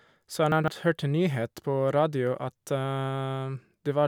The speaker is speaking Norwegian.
Så han hadde hørt en nyhet på radio at det var